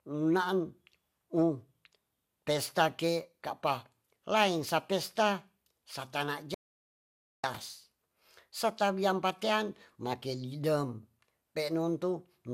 un naan ung pesta ke kapa laeng sa pesta sata na jas sa ta wiang patean nake didem penon tu